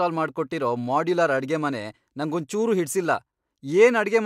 ಮಾಡ್ಕೊಟ್ಟಿರೋ modular ಅಡ್ಗೆಮನೆ ನಂಗೊಂಚೂರೂ ಹಿಡ್ಸಿಲ್ಲ, ಏನ್ ಅಡ್ಗೆ